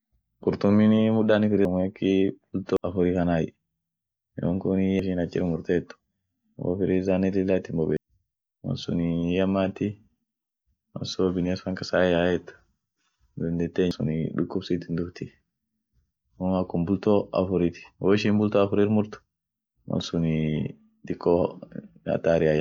Qurtuminii mudda anii friza akii bultoo afuri kanay, yonkunii woishin achir murtet wo frizanen lilla itin bobesin malsunii hiyamati, malsur biness fan kasa yayaet dandeete malsunii dukub sitin dufti, amoo akum bulto afurit, woishin bulto afurir murt malsunii diko hatariay